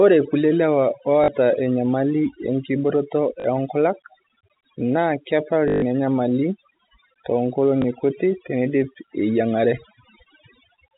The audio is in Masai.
Ore kulie lewa oota enyamali enkibooroto oonkulak naa kepal ina nyamali toonkolongi kuti teneidip eyiang'are.